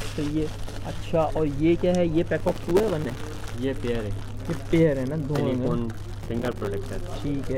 तो ये अच्छा और ये क्या है ये पैक ऑफ टू है वन है ये पेयर है ये पेयर है ना दोनों फिंगर प्रोडक्ट है ठीक